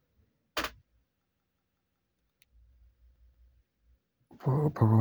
kobakache